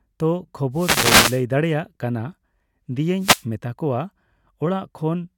ᱛᱚ ᱠᱷᱚᱵᱚᱨ ᱵᱟᱹᱧ ᱞᱟᱹᱭ ᱫᱟᱲᱮᱭᱟᱜ ᱠᱟᱱᱟ ᱫᱤᱭᱮᱧ ᱢᱮᱛᱟᱜ ᱠᱚᱣᱟ ᱚᱲᱟᱜ ᱠᱷᱚᱱ